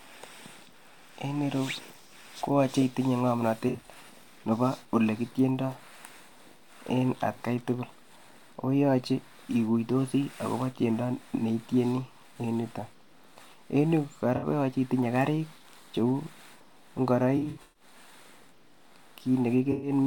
Eng ireyu koyache itinye ngomnotet nebo ole kityendoi en atkai tugul, koyachei iguitosi agobo tyendo neityeni en yutok. En yu kora koyachei itinye karik cheu ngoroik, kiit ne kikere